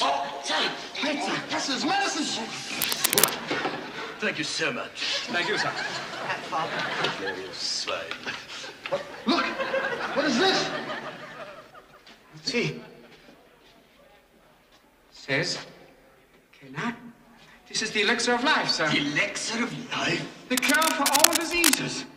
Oh, sorry. This is medicine. Thank you so much. Thank you, sir. That's Father. You slave. Look! What is this? let see. Says, cannot. This is the elixir of life, sir. The elixir of life? The cure for all diseases.